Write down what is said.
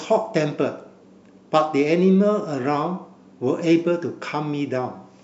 hot tempered but the animal around were able to calm me down